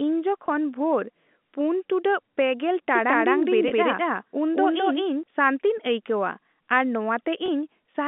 ᱤᱧ ᱡᱚᱠᱷᱚᱱ ᱵᱷᱳᱨ ᱔ᱺ᱓0 ᱴᱟᱲᱟᱝ ᱨᱮᱧ ᱵᱮᱨᱮᱫᱼᱟ ᱩᱱᱫᱚ ᱤᱧ ᱥᱟᱹᱱᱛᱤᱧ ᱟᱹᱭᱠᱟᱹᱣᱟ ᱟᱨ ᱱᱚᱶᱟᱛᱮ ᱤᱧ ᱥᱟᱨᱟ